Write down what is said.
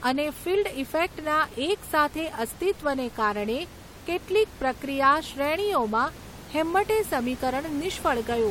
અને ફિલ્ડ ઇફેક્ટના એકસાથે અસ્તિત્વને કારણે કેટલીક પ્રક્રિયા શ્રેણીઓમાં હેમ્મટે સમીકરણ નિષ્ફળ ગયું.